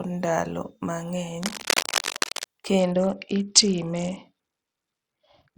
ndalo mang'eny kendo itime